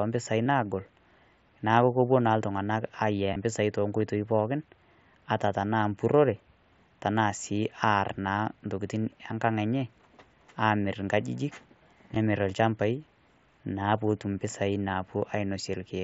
mpisai naagool, naa kopoo naa ltung'anak aiyaa mpisai te nkotoii pookin ata tana mpurore tana sii aar sii ntokitin e nkaang enye. Amiir nkajijin nemiir lchaambai naa pootum mpesai naapoo ainosie orkiek.